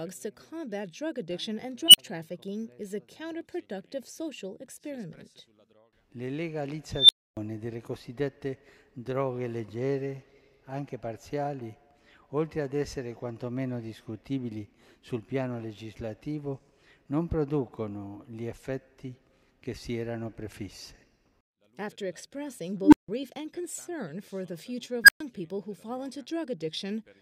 to combat drug addiction and drug trafficking is a counterproductive social experiment. La legalizzazione delle cosiddette droghe leggere, anche parziali, oltre ad essere quantomeno discutibili sul piano legislativo, non producono gli effetti che si erano prefissi. After expressing grief and concern for the future of young people who fall into drug addiction,